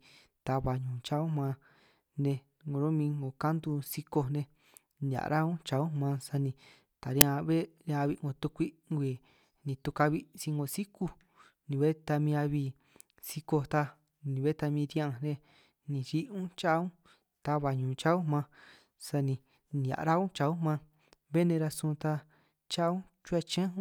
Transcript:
ta ba ñun cha únj man nej, 'ngo ro'min 'ngo kantu sikoj nej nihia' rá únj cha únj man sani ta riñan be' ñan abi' 'ngo tukwi' ngwii ni tuka'bi' sij 'ngo sikúj ni bé ta min abi sikoj ta ni bé ta min ri'ñanj nej ni ri' únj cha únj, ta ba ñun cha únj man sani nihia' rá únj cha únj man, bé nej rasun ta cha únj ruhua chiñán